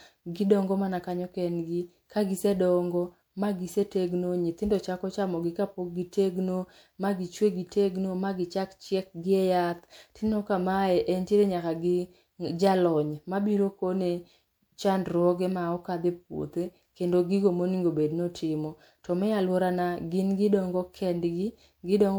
gidongo mana kanyo kendgi, kagisedongo, magisetegno, nyithindo chako chamogi kapok gitegno, ma gichwe gitegno, ma gichak chiek gi e yath. Tineno ka mae entiere nyaka gi jalony mabiro kone chandruoge ma okadhe e puothe kendo gigo monego obed notimo. To ma e alworana, gin gidongo kendgi. Gidongo